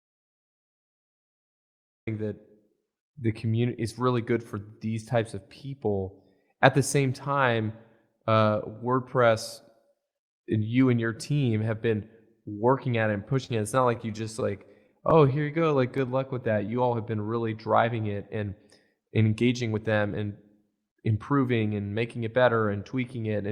something that the community is really good for these types of people at the same time uh, WordPress and you and your team have been working at it and pushing it. It's not like you just like, oh, here you go, like good luck with that. You all have been really driving it and, and engaging with them and improving and making it better and tweaking it